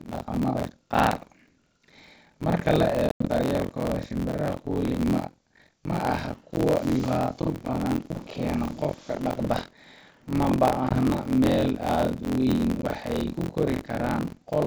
dhaqamada qaar. Marka la eego daryeelkooda, shimbiraha quli ma aha kuwo dhibaato badan u keena qofka dhaqda. Uma baahna meel aad u weyn, waxay ku kori karaan qol